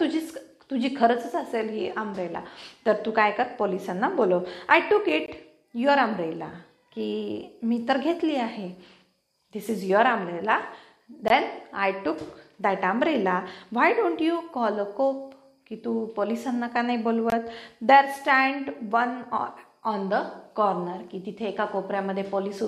तुझी तुझी खरंच असेल ही अंब्रेला तर तू काय कर पोलिसांना बोलव आय टूक इट युअर अंब्रेला की मी तर घेतली आहे this is your umbrella then I took that umbrella why don't you call a cop की तू पोलिसांना का नाही बोलवत there stand one on the corner की तिथे एका कोपऱ्यामध्ये पोलीस